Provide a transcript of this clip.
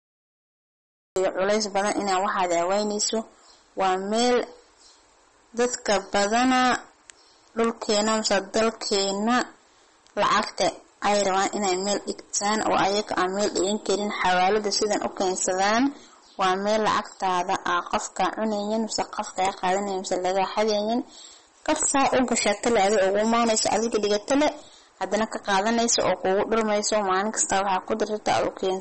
iyo cules badan inaa waxaaga waynayso. Waa mel dadka badana dhulkeena mise dalkena lacagta ay raban inay mel dhigtan oo ayaga aan mel dhigan karin xawaalada sidan u kensadan waa mel lacagtada aa qof ka cunaynin mise qof ka qadanaynin mise laga xadaynin hada sa u gashate le adiga ugu imanaysa adigi dhigate lee hadana ka qadanayso oo kugu dhurmayso malin kasta waxaa kudarsata aa u kensate.